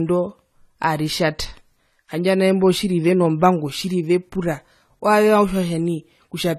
indo aaritjata handje ovanatje oveni veno mbango tjiri vepura owo aavevanga okutjiwa kutja nai kutja